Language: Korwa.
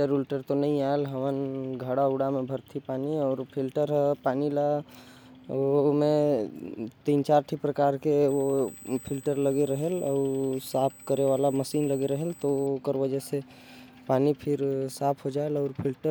तो नही आएल। लेकिन फ़िल्टर म दु चार ठे अलग अलग फ़िल्टर लगे रहेल। अउ कचरा साफ करे वाला मशीन लगे रहेल। जेहर पानी ल साफ करथे। कुछु फ़िल्टर